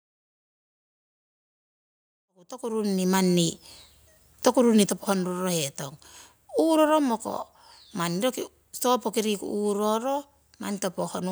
oruki o'ko uuroro runni manni topo honurorohetong. Uuroromoko manni roki sopoki riku uuroro manni topo honungah